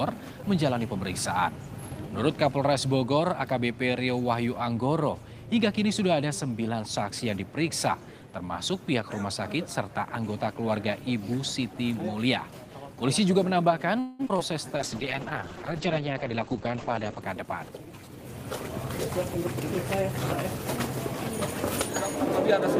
menjalani pemeriksaan. Menurut Kapolres Bogor, AKBP Rio Wahyu Anggoro, Hingga kini sudah ada sembilan saksi yang diperiksa, termasuk pihak rumah sakit serta anggota keluarga Ibu Siti Mulia. Polisi juga menambahkan proses tes DNA rencananya akan dilakukan pada pekan depan. Tadi ada